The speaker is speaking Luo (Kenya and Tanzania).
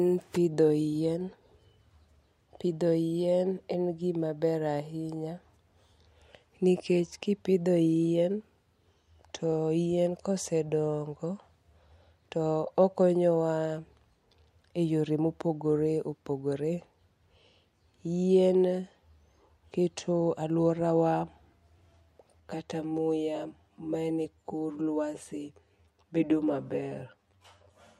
pidho yien. Pidho yien en gima ber ahinya, nikech kipidho yien, to yien kosedongo to okonyowa e yore mopogore opogore. Yien keto aluorawa kata muya mani kod luasi bedo maber.